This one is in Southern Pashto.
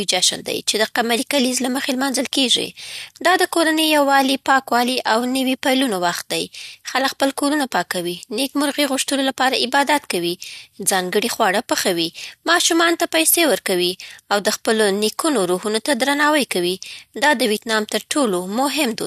جشن دی، چې د قمري کلیز له مخې لمانځل کېږي. دا د کورنۍ یووالي، پاکوالي، او نویو پیلونو وخت دي. خلک خپل کورونه پاکوي، نیکمرغۍ غوښتلو لپاره عبادت کوي، ځانګړي خواړه پخوي، ماشومانو ته پیسې ورکوي، او د خپلو نیکونو روحونو ته درناوی کوي. دا د ویتنام تر ټولو مهم